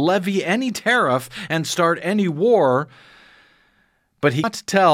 levy any tariff, and start any war." But he cannot tell